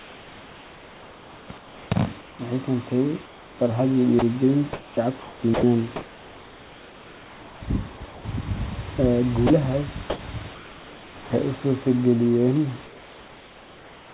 dhiirrigelin shacabka Kenyan. Guulahaas waxay u suurtageliyeen